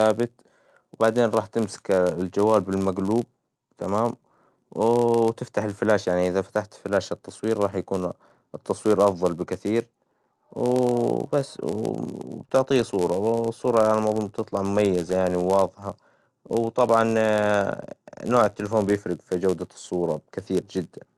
وثابت وبعدين راح تمسك الجوال بالمقلوب تمام ، وراح تفتح الفلاش يعنى إذا فتحت الفلاش التصوير راح يكون التصوير أفظل بكثير ، وبس بتعطية صورة والصورة على ما أظن بتطلع مميزة يعنى وواظحة ، وطبعاً نوع التلفون بيفرق فى جودة الصورة كثير جداً.